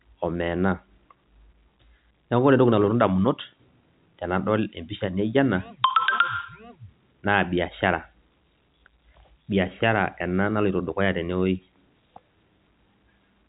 omena . Niaku ore entoki nalotu indamunot tenadol empisha naijo ena naa biashara, biashara ena naloito dukuya tene wuei.